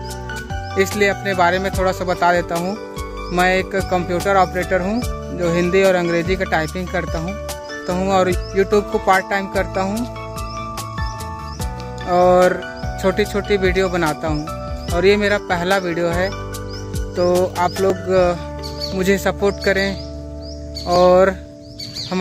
इसलिए अपने बारे में थोड़ा सा बता देता हूँ मैं एक कंप्यूटर ऑपरेटर हूँ जो हिंदी और अंग्रेजी का टाइपिंग करता हूँ तो हूँ और यूट्यूब को पार्ट टाइम करता हूँ और छोटी छोटी वीडियो बनाता हूँ और ये मेरा पहला वीडियो है तो आप लोग मुझे सपोर्ट करें और